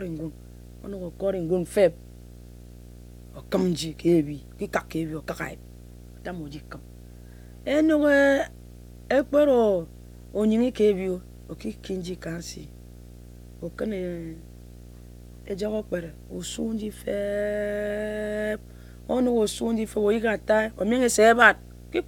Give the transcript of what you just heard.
ngun. Onok o-kore ngun feb, okim nji ka ehbhi, oki kak ka ehbhi okak ayip o-tam o-ji kim ee nok okpet o-yinghi ka ehbhi, o-ki nji ka nse. O kǝn ejak-o-kpere osu nji feb eb. Onok osu nji feb, oyighi atai o-menghe sa ehbat, okpo